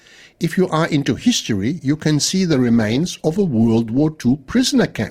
If you are into history, you can see the remains of a World War II prisoner camp.